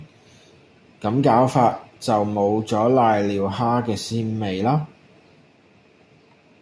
咁搞法就冇咗攋尿蝦嘅鮮味喇